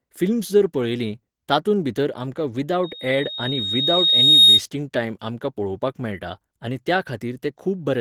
films जर पळयलीं, तातूंत भितर आमकां विदावट ऍड आनी विदावट एनी वेस्टिंग टायम आमकां पळोवपाक मेळटा आनी त्या खातीर तें खूब बरें